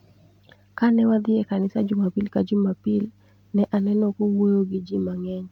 Kane wadhi e kanisa Jumapil ka Jumapil, ne anene kowuoyo gi ji mang'eny.